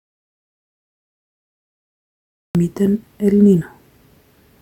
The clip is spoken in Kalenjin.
komitei EL Nino